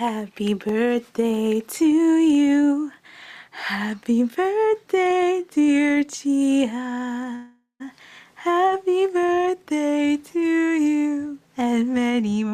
Happy birthday to you. Happy birthday, dear Gia. Happy birthday to you and many